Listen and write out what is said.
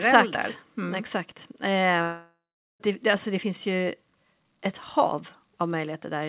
förälder. Mm. Exakt. Um, det, alltså det finns ju ett hav av möjligheter där,